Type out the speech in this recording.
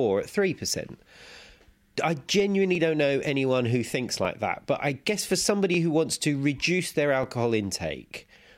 at three percent. I genuinely don't know anyone who thinks like that. But I guess for somebody who wants to reduce their alcohol intake